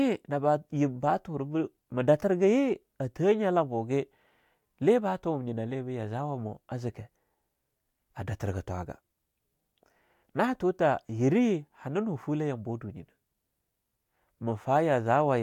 Eing yib bah turo be mah datirgah ye a thah-nyalabugi, le bah tuwam nyina le bu yazawa mo a zikee a datirgah twagah. Na tutah yerah ye hana nu fula yambawadunyina ma fa ya zawaye